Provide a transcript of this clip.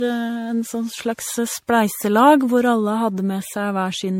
en sånn slags spleiselag hvor alle hadde med seg hver sin